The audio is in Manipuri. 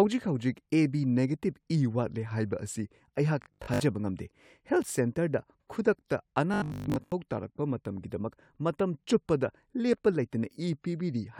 ꯍꯧꯖꯤꯛ-ꯍꯧꯖꯤꯛ ꯑꯦ ꯕꯤ ꯅꯦꯒꯦꯇꯤꯚ ꯏ ꯋꯥꯠꯂꯦ ꯍꯥꯏꯕ ꯑꯁꯤ ꯑꯩꯍꯥꯛ ꯊꯥꯖꯕ ꯉꯝꯗꯦ ꯫ ꯍꯦꯜꯊ ꯁꯦꯟꯇꯔꯗ ꯈꯨꯗꯛꯇ ꯑꯅꯥꯕꯒꯤ ꯃꯊꯧ ꯇꯥꯔꯛꯄ ꯃꯇꯝꯒꯤꯗꯃꯛ ꯃꯇꯝ ꯆꯨꯞꯄꯗ ꯂꯦꯞꯄ ꯂꯩꯇꯅ ꯏ ꯄꯤꯕꯤꯔꯤ